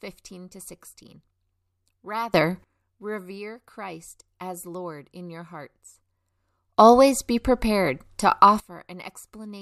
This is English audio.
15 to 16. Rather, revere Christ as Lord in your hearts. Always be prepared to offer an explanation